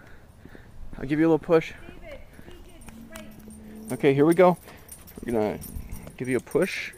I'll give you a little push. Okay, here we go. We're gonna give you a push